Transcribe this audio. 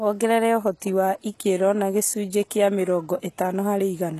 wongerera ũhoti wa ikero na gĩcunjĩ kĩa mĩrongo ĩtano harĩ igana